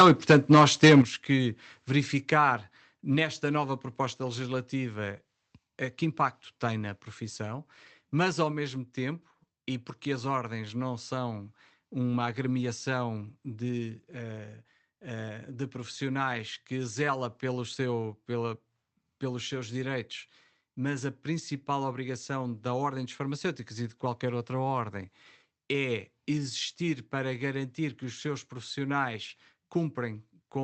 e portanto nós temos que verificar nesta nova proposta legislativa eh, que impacto tem na profissão, mas ao mesmo tempo, e porque as ordens não são uma agremiação de, uh, uh, de profissionais que zela pelo seu, pela, pelos seus direitos, mas a principal obrigação da Ordem dos Farmacêuticos e de qualquer outra ordem é existir para garantir que os seus profissionais cumprem com